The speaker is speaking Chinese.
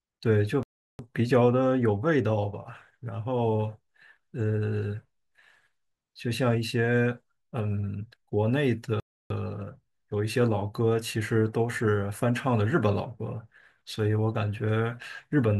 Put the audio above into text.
对，就比较的有味道吧。然后，呃，就像一些嗯，国内的有一些老歌，其实都是翻唱的日本老歌，所以我感觉日本